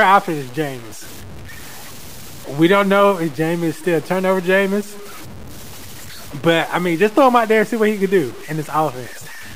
option is Jameis. We don't know if Jameis still turnover Jameis, but I mean, just throw him out there and see what he could do in this offense.